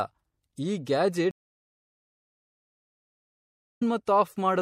ಈ gadget on ಮತ್ off ಮಾಡುತ್ತ?